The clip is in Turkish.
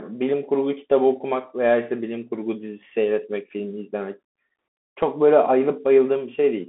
bilim kurgu kitabı okumak veya işte bilim kurgu dizisi seyretmek, filmi izlemek çok böyle ayılıp bayıldığım bir şey değil.